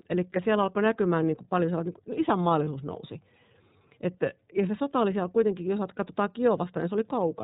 Eli siellä alkoi näkymään niin kuin paljon sellainen, niin kuin no, isänmaallisuus nousi. Et, ja se sota oli siellä kuitenkin, jos katsotaan Kiovasta, niin se oli kaukana,